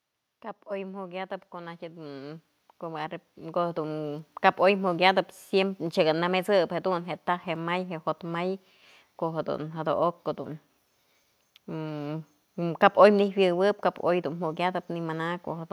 Kap oy mukyatëp ko'o najtyë jedun, ko'o jedun kap oy mukyatëp siemp, nyaka nëmet'sëp jedun je taj je may je'e jo'ot may, ko'o jedun jada'ok jedun, kap oy nëjuëwëb kap oy dun mukyatëp ny mana, ko'o jedun